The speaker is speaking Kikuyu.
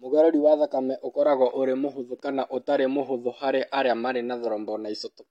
Mũgarũri wa thakame ũkoragwo ũrĩ mũhũthũ kana ũtarĩ mũhũthũ harĩ arĩa marĩ na thrombocytopenia